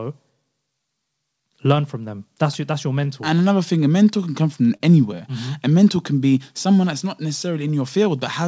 learn from them. That's your that's your mentor. And another thing, a mentor can come from anywhere. Mm-hmm. A mentor can be someone that's not necessarily in your field but has